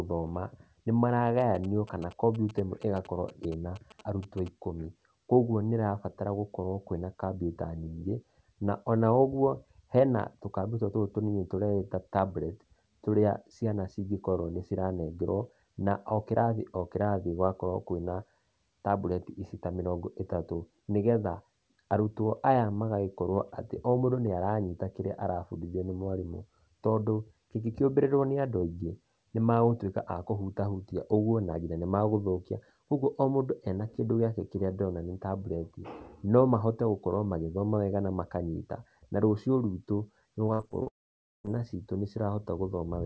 gũthoma, nĩ maragayanio, kana kompiuta ĩmwe ĩgakorwo ĩna arutwo ĩkũmi. Koguo nĩ ĩrabatara gũkorwo na kampiuta nyingĩ, na ona ũguo, hena tũkampiuta tũtũ tũnini, tũreĩta tablet, tũrĩa ciana cingĩkorwo nĩciranengerwo, na o kĩrathi o kĩrathi gũgakorwo kwĩna tablet ici ta mĩrongo ĩtatũ, nĩgetha arutwo aya magakorwo atĩ, o mũndũ nĩ aranyita kĩrĩa arabundithio nĩ mwarimũ, tondũ kĩngĩkĩũmbĩrĩrwo nĩ andũ aingĩ, magũtuĩka a kũhutiahutia, na nginyagia nĩmegũthũkia. Ũguo o mũndũ ena kĩndũ gĩake kĩrĩa ndĩrona nĩ tablet, no mahote gũkorwo magĩthoma wega, na makanyita, na rũciũ rwitũ rũgakorwo ciana citũ nĩirahota gũthoma